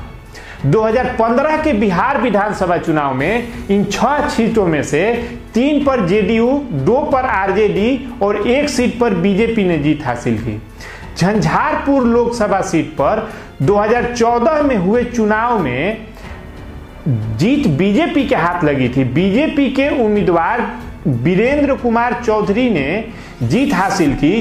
2015 के बिहार विधानसभा चुनाव में इन छह सीटों में से तीन पर जेडीयू दो पर आरजेडी और एक सीट पर बीजेपी ने जीत हासिल की झंझारपुर लोकसभा सीट पर 2014 में हुए चुनाव में जीत बीजेपी के हाथ लगी थी बीजेपी के उम्मीदवार वीरेंद्र कुमार चौधरी ने जीत हासिल की